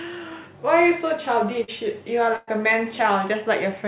why you so childish you are like a man child just like your